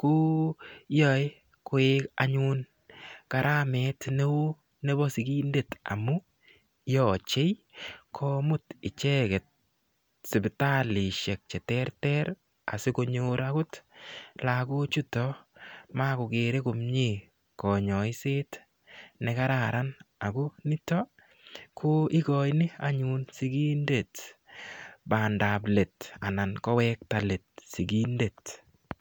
ko yoei koek anyun garamet neo nebo sikindet amu yochei komut icheket sipitalishek che ter ter asikonyor akot lakochutok makokerei komie konyoiset ne kararan ako nito ko ikoini anyun sikindet bandapket anan kowekta let sikindet.